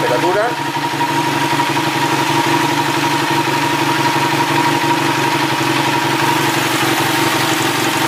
temperatura